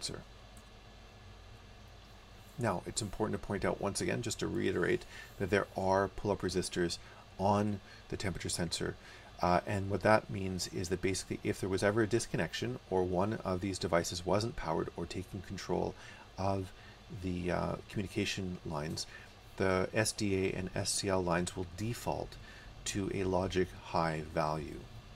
sensor. Now, it's important to point out once again, just to reiterate, that there are pull-up resistors on the temperature sensor. Uh, and what that means is that basically if there was ever a disconnection or one of these devices wasn't powered or taking control of the uh, communication lines, the SDA and SCL lines will default to a logic high value.